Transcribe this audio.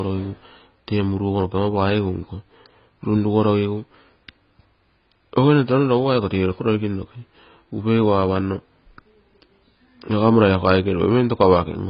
runrugorogigu tee muru ogo noke ama paigu nko runrugorogigu tee muru ogo noke ama paigu nko, oge nne touno rougai iko tenko roikene noke, upeigu apanno aga mmo rai ako aike oiropempio intoko apaken